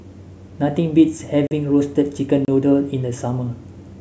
nothing beats having Roasted Chicken Noodle in the summer